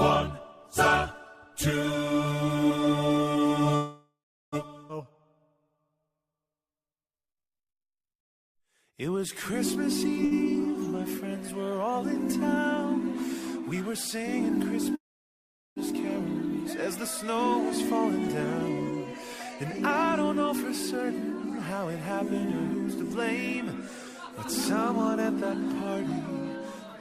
Kwanzaa to It was Christmas Eve, my friends were all in town. We were singing Christmas carols as the snow was falling down. And I don't know for certain how it happened or who's to blame, but someone at that party